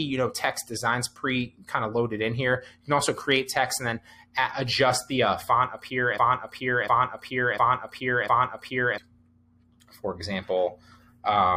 you know, text designs pre kind of loaded in here. You can also create text and then adjust the uh, font up here and for example,